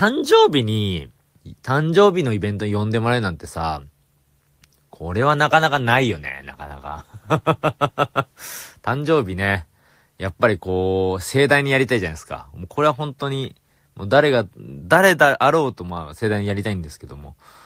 誕生日に、誕生日のイベントに呼んでもらえなんてさ、これはなかなかないよね、なかなか。誕生日ね、やっぱりこう、盛大にやりたいじゃないですか。もうこれは本当に、もう誰が、誰だあろうと、まあ、盛大にやりたいんですけども、